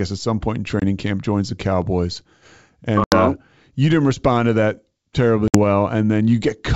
guess, at some point in training camp, joins the Cowboys, and uh-huh. uh, you didn't respond to that terribly well, and then you get